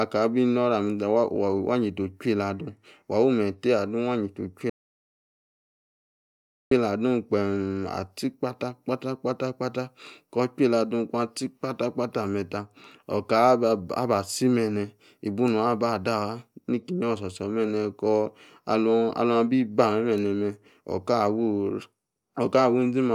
bi no̱ro̱ be̱ne̱ ta, oti chu yela adun wa wi chuela adun gbem achi gbata gbata gbata, ko chu yela adun kwa chi gbata gbata ameta chi gbata gbata ameta Oka ba si bene, ibu no̱ aba dawa niki inyi o̱so̱tso̱ be̱ne̱. ahun abi bi ame be̱ne̱ me̱, oka wu aka wey enzi